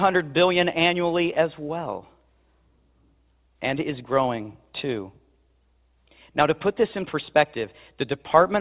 billion annually as well and is growing too. Now, to put this in perspective, the Department